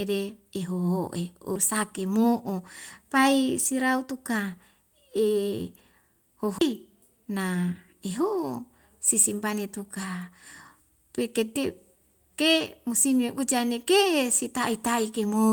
ne'ede ihoho'e u rusake mo'o pai sirau tuka e hoho'e na iho sisimpane tuka peketeu' ke musim ya ujane ke sitai'i tai'i ke mo'i